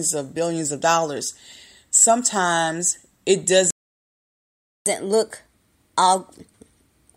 of billions of dollars. Sometimes it doesn't look all